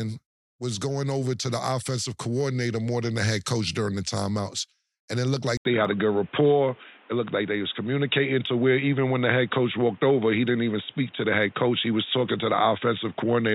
was going over to the offensive coordinator more than the head coach during the timeouts. And it looked like they had a good rapport. It looked like they was communicating to where even when the head coach walked over, he didn't even speak to the head coach. He was talking to the offensive coordinator